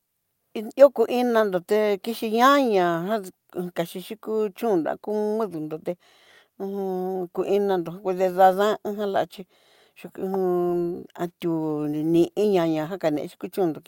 iin doko iin dandó té kixhi ñaña, ná kaxi yukú chón nakón ondó nruté ho o kú inándo kudi dadanja lachí ñu ati'ó nii iniá jan kayundo